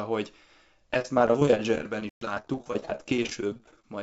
hogy ezt már a Voyager-ben is láttuk, vagy hát később majd